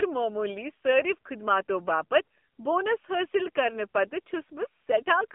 معموٗلی صٲرِف خدماتو باپتھ بونس حٲصل کرنہٕ پتہٕ چھس بہٕ سٮ۪ٹھاہ